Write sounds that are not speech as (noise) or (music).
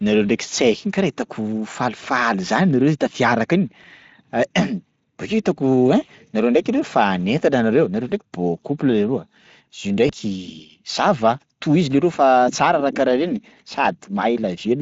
nareo ndraiky tsaiky iny karaha hitako falifaly zany leroy tafiaraka iny (noise) bakeo hitako ein nareo ndraiky aloha fanentana anareo nareo ndraiky beau couple leroa. Zio ndraiky ça va, tohizo leroa fa tsara raha karaha reny sady mahaela velona